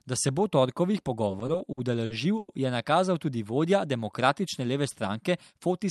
Da se bo torkovih pogovorov udeležil, je nakazal tudi vodja Demokratične leve stranke Fotis